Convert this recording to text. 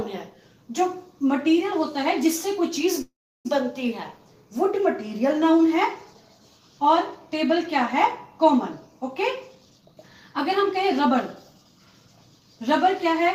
है जो मटेरियल होता है जिससे कोई चीज बनती है वुड मटेरियल नाउन है और टेबल क्या है कॉमन ओके अगर हम कहें रबर रबर क्या है